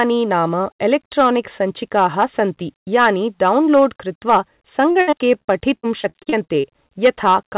नाम एलेक्ट्रानिक् सञ्चिकाः सन्ति, यानि डौन्लोड् कृत्वा सङ्गणके पठितुं शक्यन्ते यथा